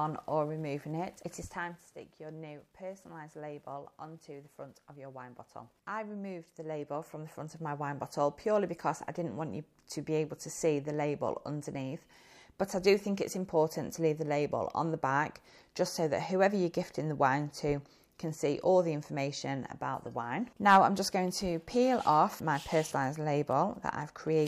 on or removing it, it is time to stick your new personalised label onto the front of your wine bottle. I removed the label from the front of my wine bottle purely because I didn't want you to be able to see the label underneath but I do think it's important to leave the label on the back just so that whoever you're gifting the wine to can see all the information about the wine. Now I'm just going to peel off my personalized label that I've created